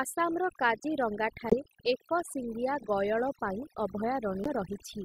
ଆସାମ୍‌ର କାଜିରଙ୍ଗାଠାରେ, ଏକଶିଙ୍ଗିଆ ଗୟଳ ପାଇଁ ଅଭୟାରଣ୍ୟ ରହିଛି ।